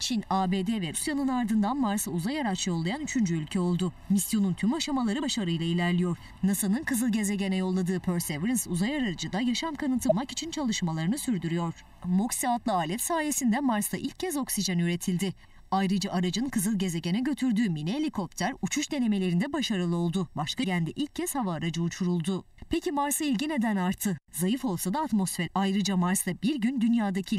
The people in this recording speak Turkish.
Çin, ABD ve Rusya'nın ardından Mars'a uzay araç yollayan 3. ülke oldu. Misyonun tüm aşamaları başarıyla ilerliyor. NASA'nın kızıl gezegene yolladığı Perseverance uzay aracı da yaşam kanıtı bulmak için çalışmalarını sürdürüyor. MOXIE adlı alet sayesinde Mars'ta ilk kez oksijen üretildi. Ayrıca aracın kızıl gezegene götürdüğü mini helikopter uçuş denemelerinde başarılı oldu. Başka gezegende ilk kez hava aracı uçuruldu. Peki Mars'a ilgi neden arttı? Zayıf olsa da atmosfere Ayrıca Mars'ta bir gün dünyadakiyle